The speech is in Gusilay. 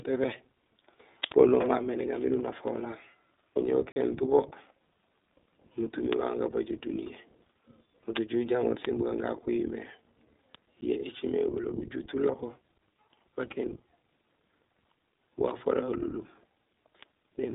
pépé wo nomamé néŋa miin unafaholaal. Bo ñé ukénut bo mat umi wan gabajo duniyee; mat uju ujamoor sin bugaan ga kuhimé. Yo écimé gurok ujut ulako bakénut waaf wara alunlum; néni